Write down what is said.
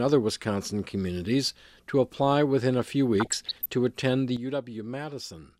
other Wisconsin communities to apply within a few weeks to attend the UW Madison.